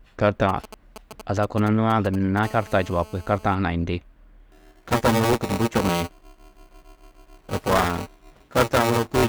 Kartaa-ã ada kuna nûa-ã gunna kartaa čubapi. Kartaa-ã hanayindi, kartaa muro wôku bui čoŋi, to koo aã. Kartaa-ã muro kôe